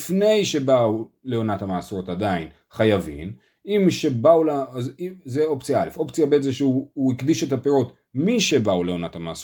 לפני שבאו לעונת המעשרות עדיין חייבים. אם שבאו לה, אז זה אופציה א', אופציה ב' זה שהוא הקדיש את הפירות מי שבאו לעונת המעשרות,